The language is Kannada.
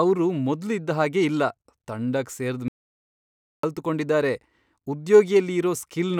ಅವ್ರು ಮೊದ್ಲು ಇದ್ ಹಾಗೆ ಇಲ್ಲ ತಂಡಕ್ ಸೇರ್ದ್ ಕಲ್ತು ಕೊಂಡಿದ್ದಾರೆ. ಉದ್ಯೋಗಿಯಲಿ ಇರೋ ಸ್ಕಿಲ್